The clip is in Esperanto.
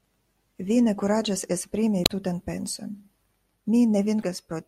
Vi ne kuraĝas esprimi tutan penson; mi ne vin kulpigas pro